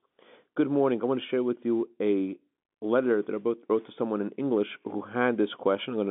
Good morning. I want to share with you a letter that I wrote, to someone in English who had this question. I'm going